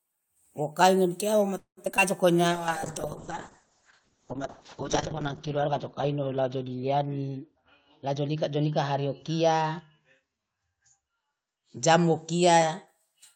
wo kawing an kia woma teke kaajoko nyawa to ka woja ajoko nanga keluarga joka ino la jo liliani la jo nika jo nika hari okia jam okia